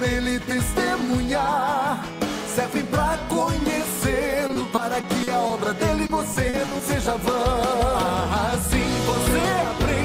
a obra dele você não seja vã. Assim você aprende